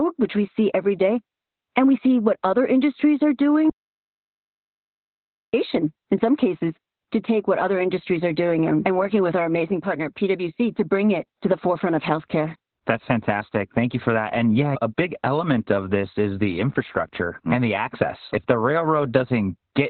which we see every day. And we see what other industries are doing. obligation in some cases to take what other industries are doing and, and working with our amazing partner, PwC, to bring it to the forefront of healthcare. That's fantastic. Thank you for that. And yeah, a big element of this is the infrastructure mm. and the access. If the railroad doesn't get